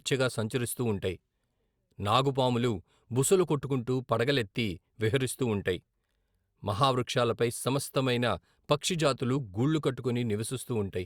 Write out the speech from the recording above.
స్వేచ్ఛగా సంచరిస్తూ వుంటై నాగుపాములు బుసలుకొట్టుకుంటూ పడగలెత్తి విహరిస్తూ వుంటై మహావృక్షాలపై సమస్తమైన పక్షిజాతులూ గూళ్లుకట్టుకొని నివసిస్తూ వుంటై.